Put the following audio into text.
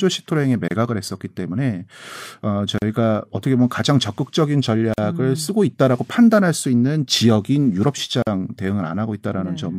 시토랭에 매각을 했었기 때문에 어 저희가 어떻게 보면 가장 적극적인 전략을 음. 쓰고 있다라고 판단할 수 있는 지역인 유럽 시장 대응을 안 하고 있다라는 네. 점이